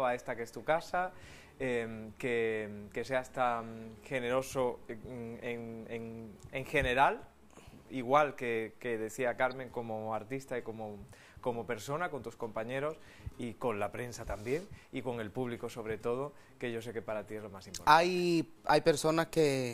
a esta que es tu casa, eh, que, seas tan generoso en, en general igual que, decía Carmen como artista y como, persona, con tus compañeros y con la prensa también y con el público sobre todo, que yo sé que para ti es lo más importante. Hay, personas que,